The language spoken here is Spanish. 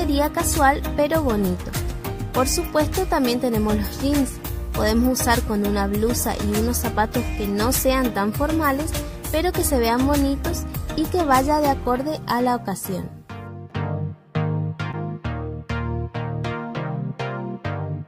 vería casual pero bonito. Por supuesto también tenemos los jeans, Podemos usar con una blusa y unos zapatos que no sean tan formales, pero que se vean bonitos y que vaya de acorde a la ocasión.